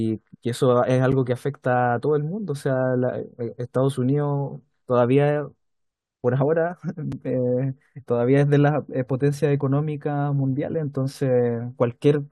que eso es algo que afecta a todo el mundo, o sea, la- eh, eh, Estados Unidos todavía... por ahora eh, todavía es de las eh, potencias económicas mundiales, entonces cualquier